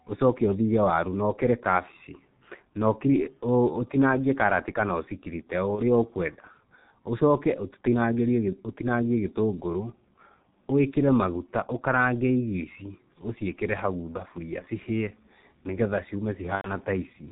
ũcoke ũthige waru na ũkere kabici na ũtinangĩe karati kana ũcikirite, o ũrĩa ũkwenda. Ũcoke ũ ũtinangie gĩtũngũrũ, wĩkĩre maguta, ũkarange irio ici ũciĩkĩre hau thaburia cihĩe nĩgetha ciume cihana ta ici